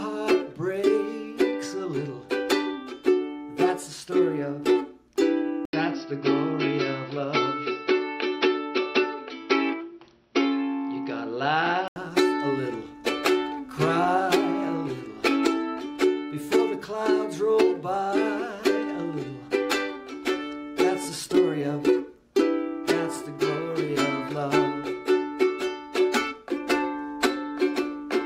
heart breaks a little. That's the story of, that's the glory of love. You gotta laugh a little, cry a little, before the clouds roll by a little. That's the story of that's the glory of love.